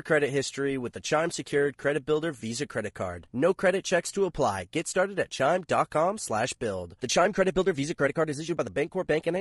credit history with the Chime Secured Credit Builder Visa Credit Card. No credit checks to apply. Get started at chime.com slash build. The Chime Credit Builder Visa Credit Card is issued by the Bancorp Bank N.A.